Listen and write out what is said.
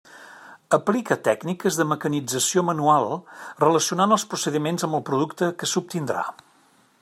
Aplica tècniques de mecanització manual, relacionant els procediments amb el producte que s'obtindrà.